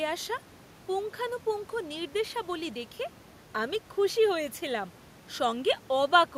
আসা পুঙ্খানুপুঙ্খ নির্দেশাবলী দেখে আমি খুশি হয়েছিলাম সঙ্গে অবাকও!